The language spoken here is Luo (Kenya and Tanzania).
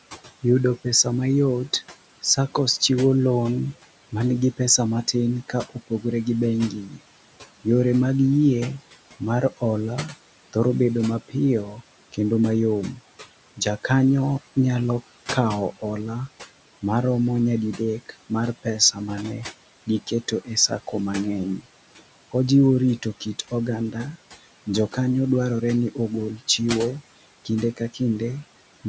Yudo pesa mayot, saccos chiwo loan manigi pesa matin kopogore gi bengi. Yore mag yie mar hola thoro bedo mapiyo kendo mayom, jakanyo nyalo kaw hola maromo nyadidek maromo pesa mane giketo e sacco mangeny. Ojio rito kit oganda, jokanyo dwarore ni ogol chiwo kinde ka kinde